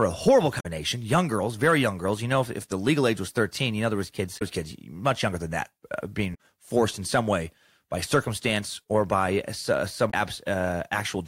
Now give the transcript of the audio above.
a horrible combination. Young girls, very young girls. You know, if, if the legal age was 13, you know there was kids. was kids much younger than that uh, being forced in some way by circumstance or by uh, somebody's abs- uh, actual